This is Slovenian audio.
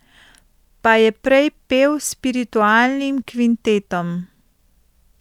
Pa je prej pel s Spiritualnim kvintetom!